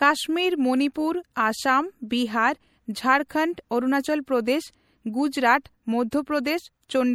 Kashmir Manipur Assam Bihar Jharkhand Arunachal Pradesh Gujarat Madhya Pradesh